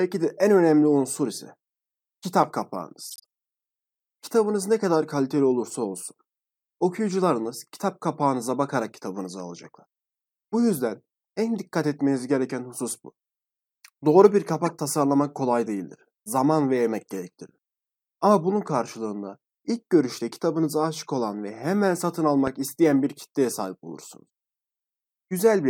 belki de en önemli unsur ise kitap kapağınız. Kitabınız ne kadar kaliteli olursa olsun okuyucularınız kitap kapağınıza bakarak kitabınızı alacaklar. Bu yüzden en dikkat etmeniz gereken husus bu. Doğru bir kapak tasarlamak kolay değildir zaman ve emek gerektirir. Ama bunun karşılığında ilk görüşte kitabınıza aşık olan ve hemen satın almak isteyen bir kitleye sahip olursunuz. Güzel